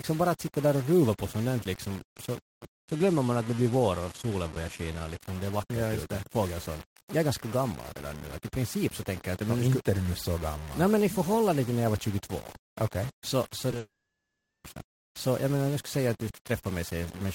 liksom bara att sitta där och ruva på sånt där liksom. Så, så glömmer man att det blir vår och solen börjar skina liksom. Det är vackert ja, ute. Fågelsång. Jag är ganska gammal redan nu. Att I princip så tänker jag att... Men Inte är du nu så gammal. Nej men i förhållande till när jag var 22. Okej. Okay. Så, så det sedan. Så jag menar, om jag skulle säga att jag skulle träffa mig, mig